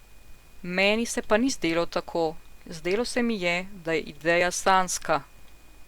Meni se pa ni zdelo tako, zdelo se mi je, da je ideja sanjska.